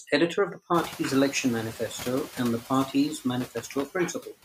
editor of the party's election manifesto and the party's manifesto of principals.